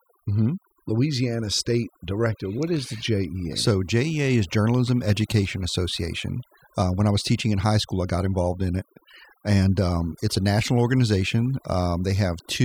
Mm-hmm Louisiana State Director. What is the JEA? So JEA is Journalism Education Association. Uh, when I was teaching in high school, I got involved in it, and um, it's a national organization. Um, they have